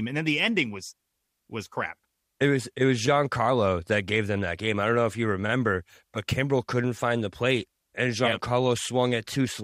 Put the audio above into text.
and then the ending was was crap. It was it was Giancarlo that gave them that game. I don't know if you remember, but Kimbrel couldn't find the plate. And Giancarlo yep. swung at two